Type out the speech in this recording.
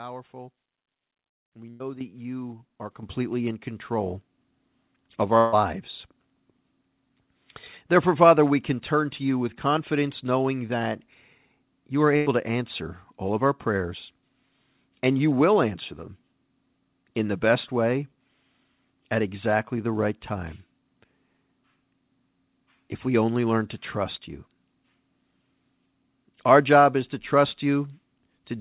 powerful. And we know that you are completely in control of our lives. Therefore, Father, we can turn to you with confidence, knowing that you are able to answer all of our prayers, and you will answer them in the best way at exactly the right time if we only learn to trust you. Our job is to trust you, to